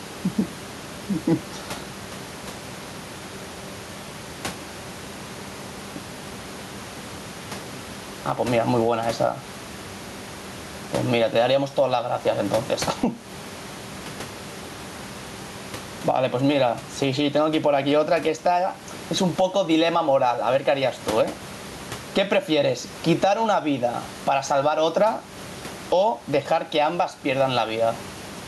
Ah, pues mira, muy buena esa. Pues mira, te daríamos todas las gracias entonces. Vale, pues mira, sí, sí, tengo aquí por aquí otra que esta es un poco dilema moral. A ver qué harías tú, ¿eh? ¿Qué prefieres? ¿Quitar una vida para salvar otra o dejar que ambas pierdan la vida?